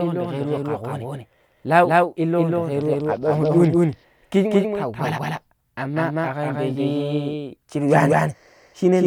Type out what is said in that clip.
inluko ndi ƙeero we a fok kuni lau inluƙo nɗi keero we ɓang ɗooni kijimmoi ta wala ama ka kandeji chin luani shine